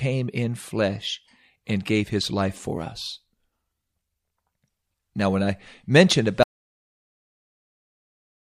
came in flesh and gave his life for us. Now, when I mentioned about